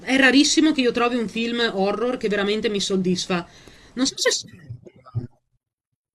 è rarissimo che io trovi un film horror che veramente mi soddisfa. Non so se...